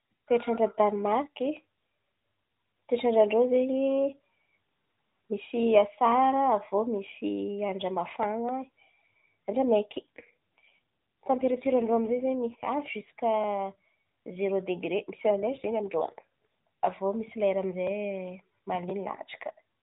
Toetrandra Danmarky, toetrandran-drô zen̈y misy asara, avô misy andra mafana, andra maiky. Tamperatioran-drô amy zay zen̈y avy ziska zerô degre, misy la neizy zen̈y amin-drô an̈y. Aviô misy lera aminjay malen̈y latsaka